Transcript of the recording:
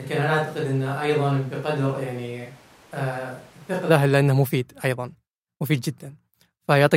لكن أنا أعتقد أنه أيضا بقدر يعني ثقله إلا أنه مفيد أيضا مفيد جدا فيعطيك